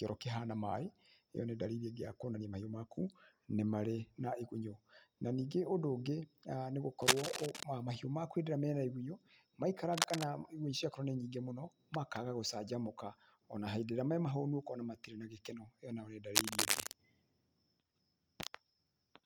kĩoro kĩhana maaĩ, ĩyo nĩ ndariri ĩngĩ ya kũonania mahiũ maku nĩ marĩ na igunyũ. Na ningĩ ũndũ ũngĩ, ah nĩ gũkorwo mahiũ maku hĩndĩ ĩrĩa mena igunyũ, maikaranga kana igunyũ cigakorwo nĩ nyingĩ mũno, makaaga gũcanjamũka, ona hĩndĩ ĩrĩa me mahũnu, ũkona matirĩ na gĩkeno, ĩyo nayo nĩ ndariri ĩngĩ.